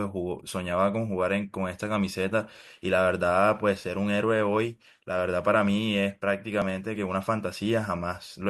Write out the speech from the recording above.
jugó- soñaba con jugar en, con esta camiseta y la verdad pues ser un héroe hoy, la verdad para mí es prácticamente que una fantasía, jamás lo